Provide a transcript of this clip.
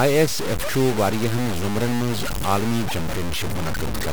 I S F چھُ وارِیٛاہَن ضُمرَن منٛز عٲلمی چیمپئن شِپ منعقد